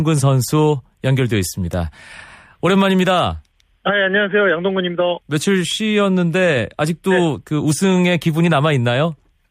선수 연결되어 있습니다. 오랜만입니다. 아, 네, 안녕하세요. 양동근입니다. 며칠 쉬었는데 아직도 네. 그 우승의 기분이 남아 있나요?